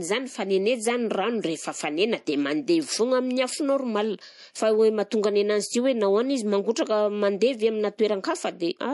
an'izany fa ny anay zany rano rehefa hafanaina dia mandevy foagna amin'ny afo normal fa hoe mahatonga ny ananzy ty hoe nahoana izy mangotraka mandevy aminà toeran-kafa dia aha!